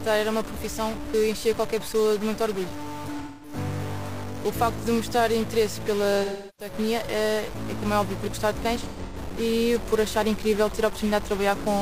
era uma profissão que enchia qualquer pessoa de muito orgulho. O facto de mostrar interesse pela cinotecnia é, é como é óbvio, por gostar de cães e por achar incrível ter a oportunidade de trabalhar com